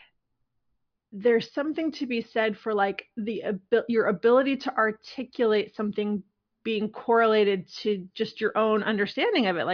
there's something to be said for like the your ability to articulate something being correlated to just your own understanding of it, like